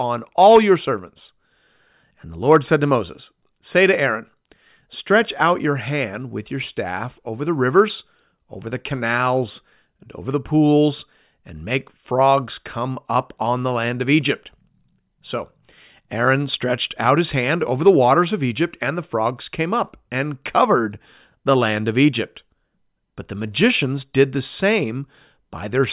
on all your servants. And the Lord said to Moses, Say to Aaron, Stretch out your hand with your staff over the rivers, over the canals, and over the pools, and make frogs come up on the land of Egypt. So Aaron stretched out his hand over the waters of Egypt, and the frogs came up and covered the land of Egypt. But the magicians did the same by their